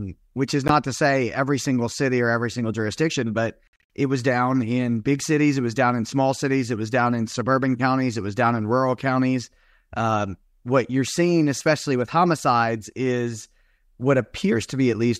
which is not to say every single city or every single jurisdiction, but it was down in big cities, it was down in small cities, it was down in suburban counties, it was down in rural counties. Um, what you're seeing, especially with homicides, is what appears to be at least